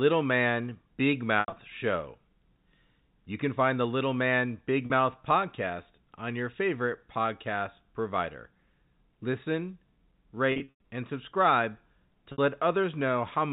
Little Man Big Mouth Show. You can find the Little Man Big Mouth podcast on your favorite podcast provider. Listen, rate, and subscribe to let others know how